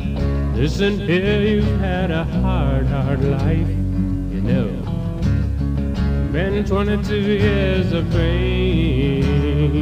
Listen here, you've had a hard, hard life, you know. Been 22 years of pain.